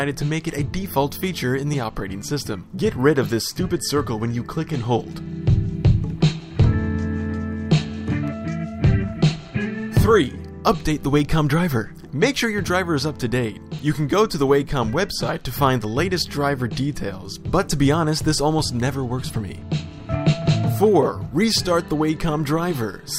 to make it a default feature in the operating system. Get rid of this stupid circle when you click and hold. 3. Update the Wacom driver. Make sure your driver is up to date. You can go to the Wacom website to find the latest driver details, but to be honest, this almost never works for me. 4. Restart the Wacom driver.